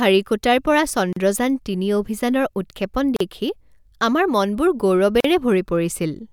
শ্ৰীহাৰিকোটাৰ পৰা চন্দ্ৰযান তিনি অভিযানৰ উৎক্ষেপণ দেখি আমাৰ মনবোৰ গৌৰৱেৰে ভৰি পৰিছিল।